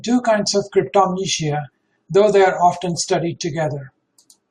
two kinds of cryptomnesia, though they are often studied together.